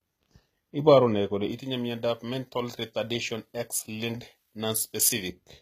Iporu ne kole itinye miondap Mental retardation, X linked, nonspecific?